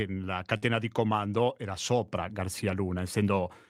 la catena di comando era sopra Garcia Luna, essendo